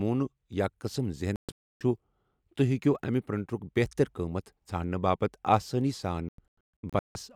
نموٗنہٕ یا قٕسم ذہنس منز چُھ ،توہہِ ہیٚکِو امہِ پرنٹرُك بہتر قۭمتھ ژھانڈنہٕ باپت آسٲنی سان بدس